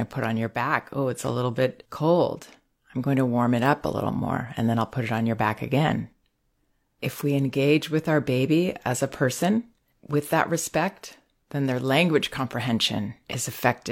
to put on your back. Oh, it's a little bit cold. I'm going to warm it up a little more and then I'll put it on your back again. If we engage with our baby as a person with that respect, then their language comprehension is affected